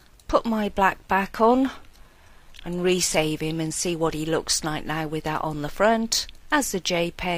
put my black back on and resave him and see what he looks like now with that on the front as the JPEG,